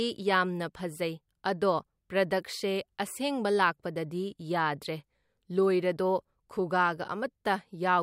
ꯌꯥꯝꯅ ꯐꯖꯩ, ꯑꯗꯣ ꯄꯔꯗꯛꯁꯦ ꯑꯁꯦꯡꯕ ꯂꯥꯛꯄꯗꯗꯤ ꯌꯥꯗ꯭ꯔꯦ, ꯂꯣꯏꯔꯗꯣ ꯈꯨꯒꯥꯒ ꯑꯃꯇ